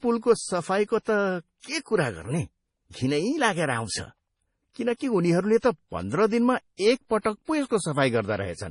पुलको सफाइको त के कुरा गर्ने, घिनै लागेर आउँछ किनकि उनीहरूले त पन्ध्र दिनमा एकपटक पो यसको सफाइ गर्दा रहेछन्।